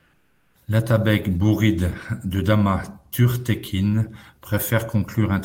L'atabeg bouride de Damas Tughtekin préfère conclure un